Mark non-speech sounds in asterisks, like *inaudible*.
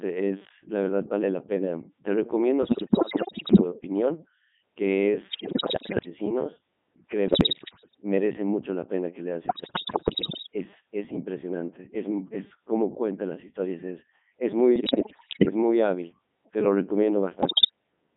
es la verdad vale la pena. Te recomiendo sobre todo un artículo de opinión que es Sentado entre asesinos. Créeme, es merece mucho la pena que leas ese artículo de opinión. Es, es, es impresionante. Es, es cómo cuenta las historias. Es, es muy, *laughs* es muy hábil. Te lo recomiendo bastante.